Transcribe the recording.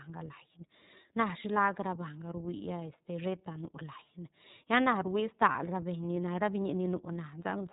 rabanga laine na shilac ra banga rúia este sheta nu laine lla na ruía stal ra beñ ni na ra biñi ni nu na sac